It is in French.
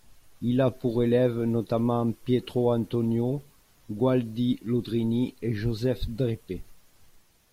Il a pour élèves notamment Pietro Antonio Gualdi Lodrini et Joseph Dreppe.